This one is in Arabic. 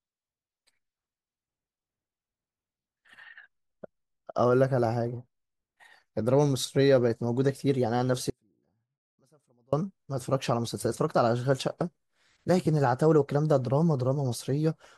اقول لك على حاجه الدراما المصرية بقت موجودة كتير يعني أنا نفسي رمضان ما اتفرجش على مسلسلات اتفرجت على أشغال شقة لكن العتاولة والكلام ده دراما دراما مصرية